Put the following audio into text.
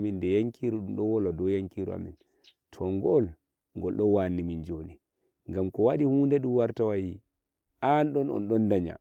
amin dun don wolwa do yankiru amin to gool gol don wannimin joni gam kowadi hude dun warta wai an don ondon decha